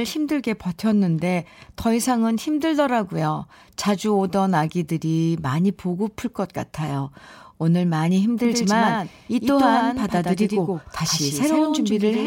힘들게 버텼는데 더 이상은 힘들더라고요. 자주 오던 아기들이 많이 보고플 것 같아요. 오늘 많이 힘들지만 이 또한 받아들이고 다시 새로운 준비를